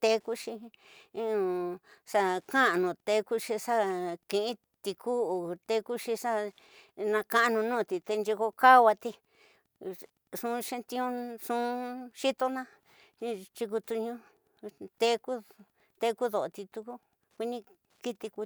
tekuxi, xa kanan tekuxi, xa kiti kusu, tekuxi xa na kanani te ñyuñ kauwati ñina xetiyo nxu xitona ñkuti ñu tekuxi ño zoti tuku kuini kiti